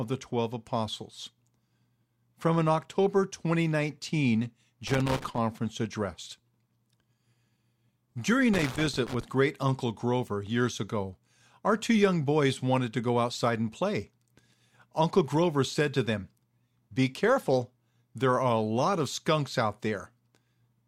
the Twelve Apostles from an October 2019 General Conference address. During a visit with great uncle Grover years ago, our two young boys wanted to go outside and play. Uncle Grover said to them, Be careful, there are a lot of skunks out there.